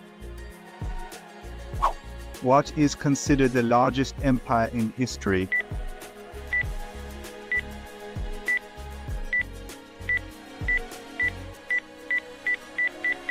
What is considered the largest empire in history?